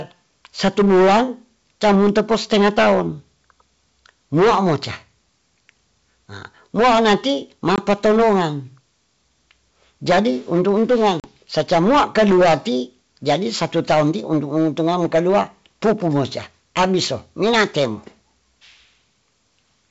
satu bulan camute setengah tahun muhamoca muhangati mapatolongan jadi untung-untungan secamua kaduati jadi satu tahunti untu-untunga mekalua pupumoca abiso minakem.